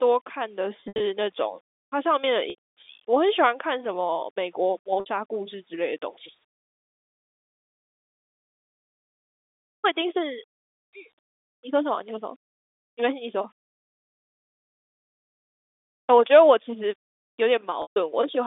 多看的是那种它上面的影集，我很喜欢看什么美国谋杀故事之类的东西。不一定是，嗯你说什么？你说什么？没关系，你说。呃我觉得我其实有点矛盾，我喜